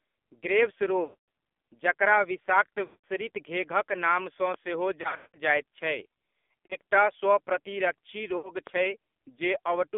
Graves रोग, जकरा विषाक्त विसरित घेघक नामसँ सेहो जानल जाइत छै, एकटा स्वप्रतिरक्षी रोग छै जे